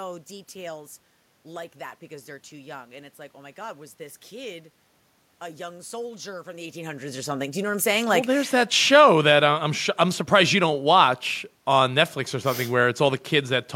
details – like that because they're too young. And it's like, oh my God, was this kid a young soldier from the 1800s or something? Do you know what I'm saying? Like, well, there's that show that uh, I'm sh- I'm surprised you don't watch on Netflix or something where it's all the kids that